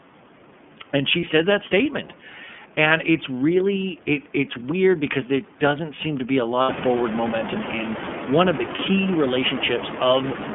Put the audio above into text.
and she said that statement. And it's really it it's weird because there doesn't seem to be a lot of forward momentum in one of the key relationships of